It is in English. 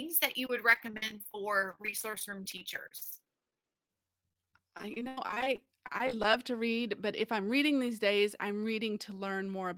things that you would recommend for resource room teachers? you know, I I love to read, but if I'm reading these days, I'm reading to learn more